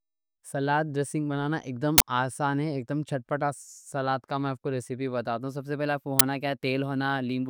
سلاد ڈریسنگ بنانا اکدم آسان ہے۔ اکدم چٹ پٹا سلاد کا میں آپ کو ریسیپی بتاتا ہوں۔ سب سے پہلا آپ کو ہونا کیا؟ تیل ہونا، لیمبو